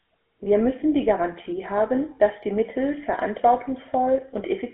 Wir müssen die Garantie haben, dass die Mittel verantwortungsvoll und